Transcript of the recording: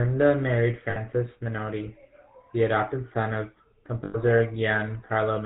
Malinda married Francis Menotti, the adopted son of composer Gian Carlo